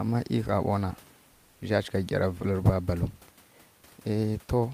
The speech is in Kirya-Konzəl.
ama e ɦaa ɓo na zja chika gyara vǝli rǝ babalu ehh to,